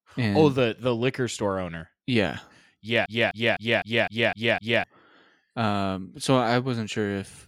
and oh, the the liquor store owner. Yeah. Yes. um, so I wasn't sure if